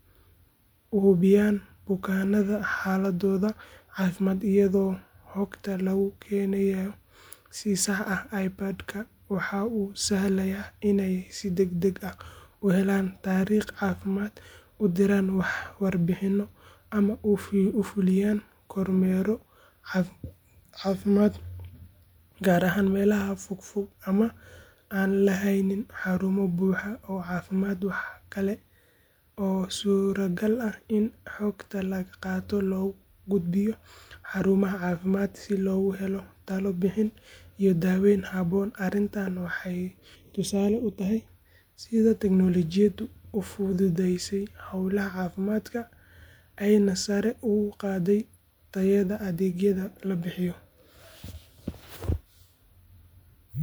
ugubyaan xaladaotha cafimad iyadoo xoogta logu keenaya waxa oo sahalaya inaya u helan tariq cafimad warbaxinoh amah u fuliyan kormeero kaar ahaan meelaha fogfog oo lu kudbiyoh xarumaha cafimad si loguheloh iyo daweeyn haboon ama waxa tusali u tahay setha ufthutheysay kudaha cafimdkaa AYANA sare ugu qaday iyoh.